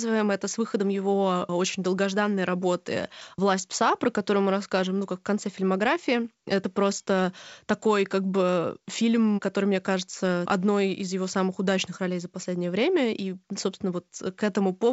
связываем это с выходом его э, очень долгожданной работы «Власть пса», про которую мы расскажем, ну, как в конце фильмографии. Это просто такой, как бы, фильм, который, мне кажется, одной из его самых удачных ролей за последнее время. И, собственно, вот к этому